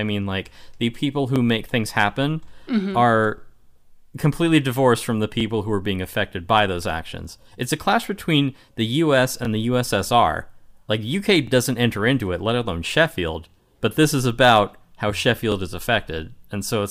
mean like the people who make things happen mm-hmm. are completely divorced from the people who are being affected by those actions. It's a clash between the U.S. and the USSR. Like UK doesn't enter into it, let alone Sheffield. But this is about how Sheffield is affected, and so